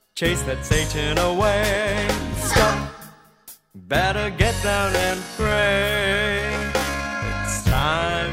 Chase that Satan away. Stop! Better get down and pray. It's time